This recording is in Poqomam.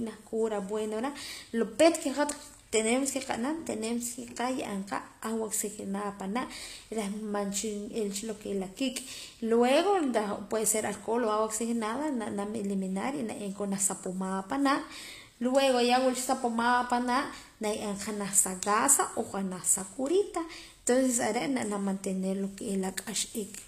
junaj cura buena reh lo peet que hat tenmos que qanaam re' qa ye'eem qa agua oxigenada panaa reh ma cha ilcha lo que es la kiik' luego puede ser alcohol o agua oxigenada na naam eliminar y luego na ye'eem koon janaj sa pomada panaa luego ya wula cha sa pomada panaa naye'eem janaj sa gasa o janaj sa curita entonces are' rinaam mantener lo que es la k'ax iilk.